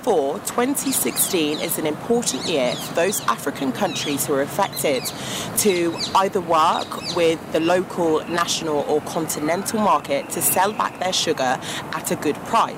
Therefore, 2016 is an important year for those African countries who are affected to either work with the local, national, or continental market to sell back their sugar at a good price.